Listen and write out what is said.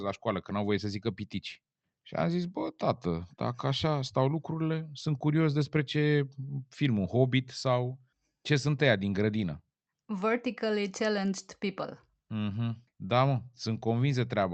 la școală, că nu au voie să zică pitici. Și am zis, bă, tată, dacă așa stau lucrurile, sunt curios despre ce film, Hobbit sau ce sunt ăia din grădină? Vertically challenged people. Mm-hmm. Da, mă, sunt convins de treaba